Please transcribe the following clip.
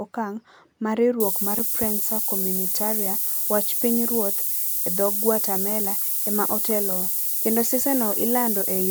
okang ', ma riwruok mar Prensa Comunitaria ("Wach Pinyruoth " e dho - Guatemala) ema oteloe, kendo siasano ilando e